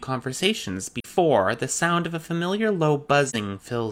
conversations before the sound of a familiar low buzzing fills